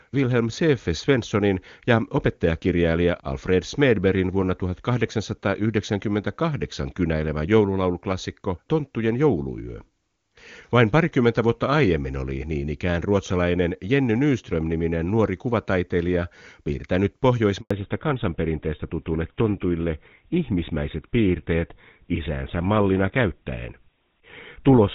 Wilhelm Seffe Svenssonin ja opettajakirjailija Alfred Smedbergin vuonna 1898 kynäilemä joululauluklassikko Tonttujen jouluyö. Vain parikymmentä vuotta aiemmin oli niin ikään ruotsalainen Jenny Nyström-niminen nuori kuvataiteilija piirtänyt pohjoismaisesta kansanperinteestä tutulle tontuille ihmismäiset piirteet isänsä mallina käyttäen. Tulos